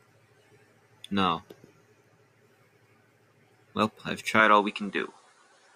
No. Well, I've tried all we can do. We'll